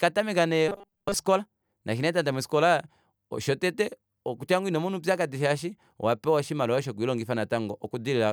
haikatameka nee ofikola naashi nee ndatameka ofikola shotete okutya ngoo inomona oupyakadi shaashi owapewa oshimaliwa natango shokwiilongifa okudilila